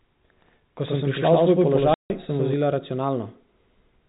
Ko sem prišla v svoj položaj, sem vozila racionalno.